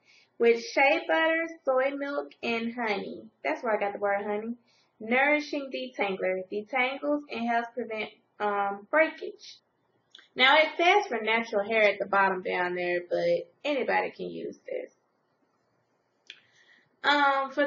With shea butter, soy milk, and honey. That's where I got the word honey. Nourishing detangler. Detangles and helps prevent um, breakage. Now it says for natural hair at the bottom down there, but anybody can use this. Um, for